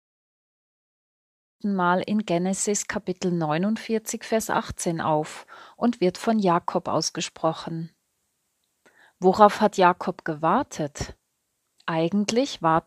taucht zum ersten Mal in Genesis Kapitel 49, Vers 18 auf und wird von Jakob ausgesprochen. Worauf hat Jakob gewartet? Eigentlich